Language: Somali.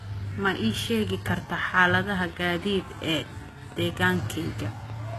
ma ii sheegi kartaa xaalada gaadiid ee deegaankayga